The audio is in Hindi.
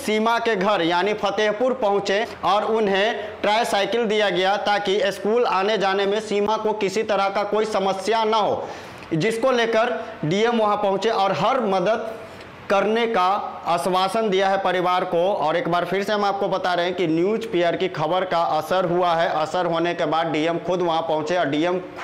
सीमा के घर यानी फतेहपुर पहुंचे और उन्हें ट्राईसाइकिल दिया गया ताकि स्कूल आने जाने में सीमा को किसी तरह का कोई समस्या ना हो जिसको लेकर डीएम वहां पहुंचे और हर मदद करने का आश्वासन दिया है परिवार को और एक बार फिर से हम आपको बता रहे हैं कि न्यूज पीआर की खबर का असर हुआ है असर होने के बाद डीएम खुद वहां पहुंचे और डीएम